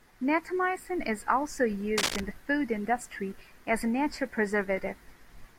Natamycin is also used in the food industry as a natural preservative.